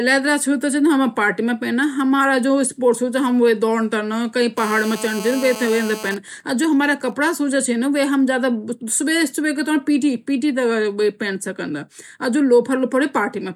leather shoes मई फंदा ,sports shoes तो हम जो हम दौड़ छान न कोई पहाड़ी मई चदन तब हेंडा और जो हमारा छा सुबह सुबह जो पट जो करदा तेमा फंदा और जो ये लोफर जो च येते हम पार्टी